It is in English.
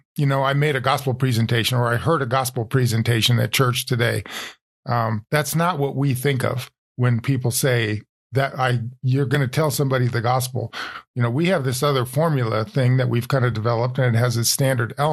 you know, I made a gospel presentation or I heard a gospel presentation at church today, um, that's not what we think of when people say that I you're going to tell somebody the gospel. You know, we have this other formula thing that we've kind of developed and it has its standard